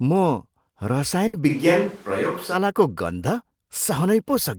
म रसायन विज्ञान प्रयोगशालाको गन्ध सहनै पो